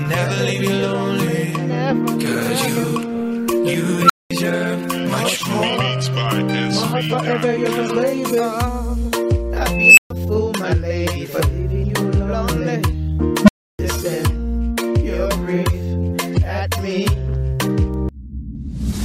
never leave you lonely Cause you, you deserve much more My forever you're a baby. I've fool my lady for leaving you lonely understand your grief at me